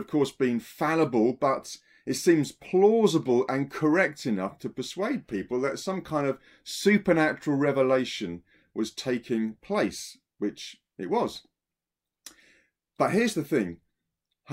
of course, been fallible, but it seems plausible and correct enough to persuade people that some kind of supernatural revelation was taking place, which it was. But here's the thing